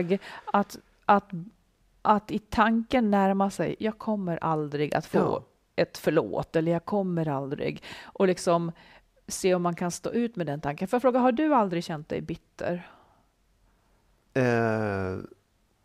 att, att att i tanken närma sig, jag kommer aldrig att få ja. ett förlåt eller jag kommer aldrig. Och liksom se om man kan stå ut med den tanken. För jag fråga, har du aldrig känt dig bitter? Uh